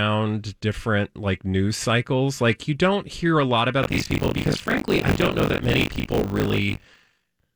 around different like news cycles. Like you don't hear a lot about these people because frankly, I don't know that many people really